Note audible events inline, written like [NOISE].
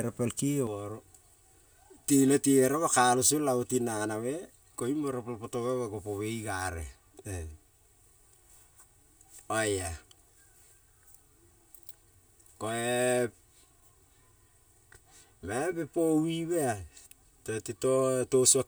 oia pel keva oro tele te gere bakalo song la mo ti-nanave koiung mo repel potomome gopome igare [HESITATION] oia, koe naempe povive-e to sua